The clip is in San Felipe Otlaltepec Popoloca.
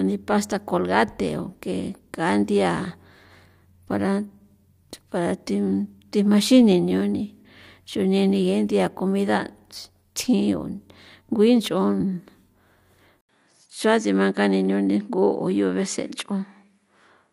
ni pasta colgate o ke ka nthia para para thi thjimanxin nioni chujneni ni gen nthia' comida thjin o ngui nch'on tsuatsi banka ni nunde jngo o yu vece nch'on.